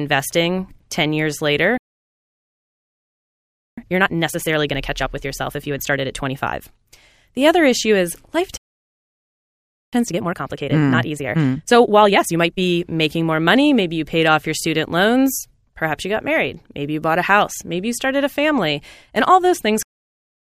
investing 10 years later, you're not necessarily going to catch up with yourself if you had started at 25. The other issue is life tends to get more complicated, mm. not easier. Mm. So while, yes, you might be making more money, maybe you paid off your student loans, perhaps you got married, maybe you bought a house, maybe you started a family, and all those things